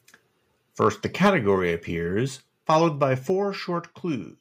First the category appears, followed by four short clues